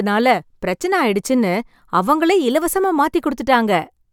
பண்ணதனால பிரச்சனை ஆயிடுச்சுன்னு, அவங்களே இலவசமா மாத்தி கொடுத்துட்டாங்க.